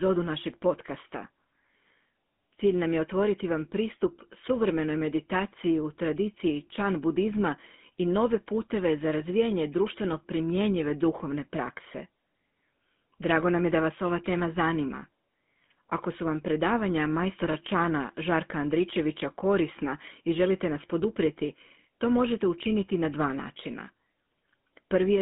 našeg podcasta. Cilj nam je otvoriti vam pristup suvremenoj meditaciji u tradiciji čan budizma i nove puteve za razvijanje društveno primjenjive duhovne prakse. Drago nam je da vas ova tema zanima. Ako su vam predavanja majstora Čana Žarka Andričevića korisna i želite nas poduprijeti, to možete učiniti na dva načina. Prvi je